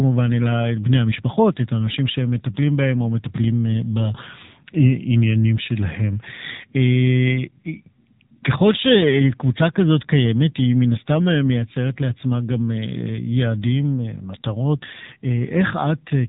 כמובן, אלא את בני המשפחות, את האנשים שהם מטפלים בהם או מטפלים בעניינים שלהם. ככל שקבוצה כזאת קיימת, היא מן הסתם מייצרת לעצמה גם יעדים, מטרות. איך את,